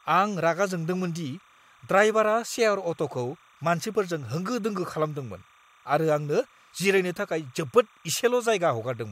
आं रागा जोंदोंमोन दि ड्राइबारा शेयार अट'खौ मानसिफोरजों होंगो दोंगो खालामदोंमोन आरो आंनो जिरायनो थाखाय जोबोद एसेल' जायगा हगारदोंमोन।